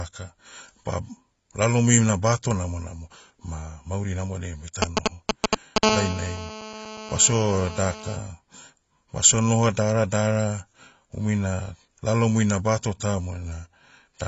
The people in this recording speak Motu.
ba- lalomui na bahato namonamo, ma mauri namodiai baita noho. Dainai, baso daka, baso noha daradara, umui na, lalomui na bato tamona,